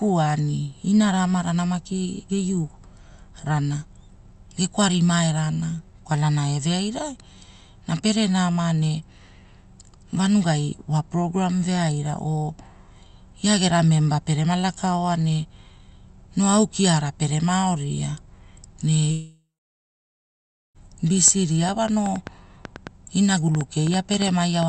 ani, inara amara na maki geguiu, rana, gekwari mae rana, kwalana eveaira, ina pere nama ne, vanugai wa prograam veaira, oo, ia gera meemba pere lakaoa ne, noo au kiaara perema ao ria ne bisiria wa noo, unagulu keia peremai aoa ne